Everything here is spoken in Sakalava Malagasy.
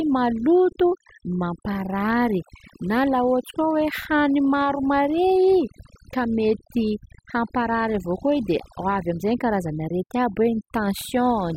maloto, mamparary; na laha ohatsy koa hoe hany maro mare i ka mety hamparary avao koa i de ho avy am'izay ny karazan'arety aby hoe ny tension,